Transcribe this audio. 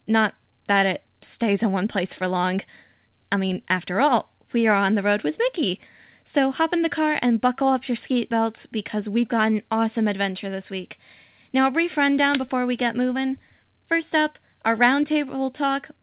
Not that it stays in one place for long. I mean, after all, we are on the road with Mickey. So hop in the car and buckle up your skate belts because we've got an awesome adventure this week. Now, a brief rundown before we get moving. First up, our roundtable talk